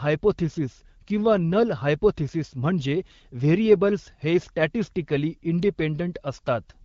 Hypothesis किंवा null hypothesis म्हणजे variables हे स्टॅटिस्टिकली इन्डीपेन्डन्ट असतात.